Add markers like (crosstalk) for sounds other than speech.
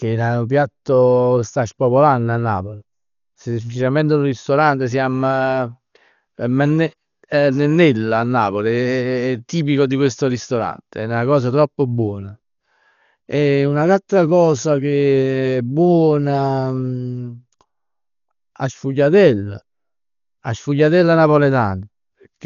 è nu piatto che sta spopolann a Napoli. S- specialmente 'o ristorante ca s' chiamm (hesitation) Nennella a Napoli (hesitation) è tipico di questo ristorante. È 'na cosa troppo buona. E un'altra cosa che (hesitation) buona (hesitation) 'a sfugliatell. 'A sfugliatell napoletan che